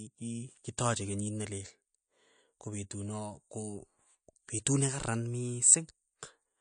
nekiki kitache kenyit nelel go petut noo goo betut nee gararan miising,